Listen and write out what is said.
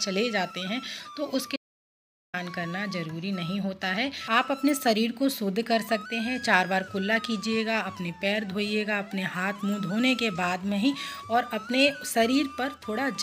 चले जाते हैं तो उसके स्नान करना ज़रूरी नहीं होता है आप अपने शरीर को शुद्ध कर सकते हैं चार बार कुल्ला कीजिएगा अपने पैर धोइएगा अपने हाथ मुँह धोने के बाद में ही और अपने शरीर पर थोड़ा